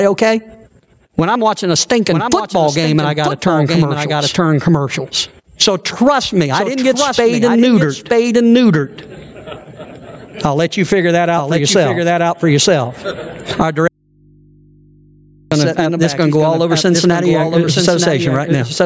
okay? when I'm watching a stinking football game and I got to turn commercials. So trust me, I didn't get spayed and neutered. I'll let you figure that out for yourself. Our director going to, uh, this is going to go all over Cincinnati uh, Association right now.